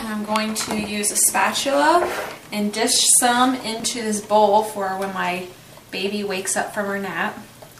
I'm going to use a spatula and dish some into this bowl for when my baby wakes up from her nap